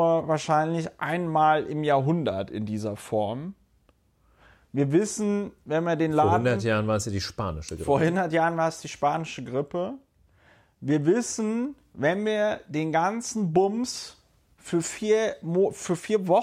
nur wahrscheinlich einmal im Jahrhundert in dieser Form. Wir wissen, wenn wir den Laden. Vor 100 Jahren war es ja die spanische Grippe. Vor 100 Jahren war es die spanische Grippe. Wir wissen, wenn wir den ganzen Bums für vier, Mo für vier